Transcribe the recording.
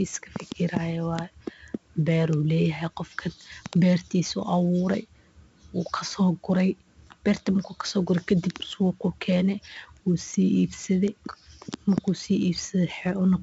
kafikiraayo beer ayuu leyahay wuu soo gurte wuu ibsade